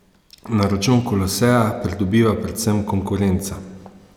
Na račun Koloseja pridobiva predvsem konkurenca.